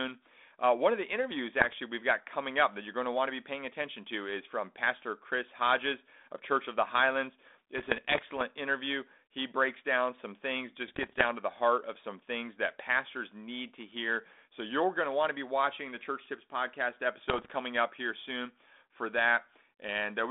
Uh, one of the interviews actually we've got coming up that you're going to want to be paying attention to is from Pastor Chris Hodges of Church of the Highlands. It's an excellent interview. He breaks down some things, just gets down to the heart of some things that pastors need to hear. So you're going to want to be watching the Church Tips podcast episodes coming up here soon for that. And uh,